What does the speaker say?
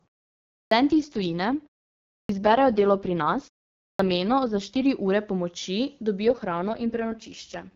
Študenti iz tujine, izberejo delo pri nas, zameno za štiri ure pomoči dobijo hrano in prenočišče.